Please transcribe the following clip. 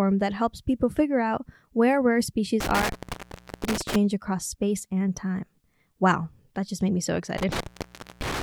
that helps people figure out where rare species change across space and time. Wow, that just made me so excited.